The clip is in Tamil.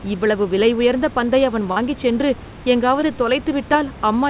இவ்வளவு விலை உயர்ந்த பந்தை அவன் வாங்கிச் சென்று எங்காவது தொலைத்துவிட்டால் அம்மா